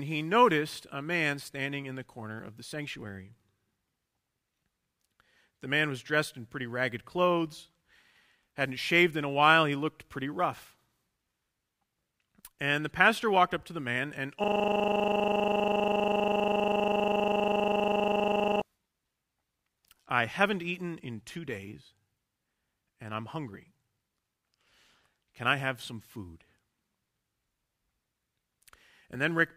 he noticed a man standing in the corner of the sanctuary. The man was dressed in pretty ragged clothes, hadn't shaved in a while, he looked pretty rough. And the pastor walked up to the man, and I haven't eaten in two days, and I'm hungry. Can I have some food? And then Rick